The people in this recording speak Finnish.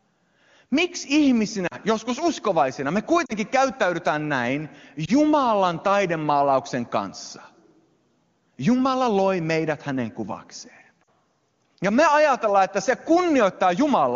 Miksi ihmisinä, joskus uskovaisina, me kuitenkin käyttäydytään näin Jumalan taidemaalauksen kanssa? Jumala loi meidät hänen kuvakseen. Ja me ajatellaan, että se kunnioittaa Jumalaa,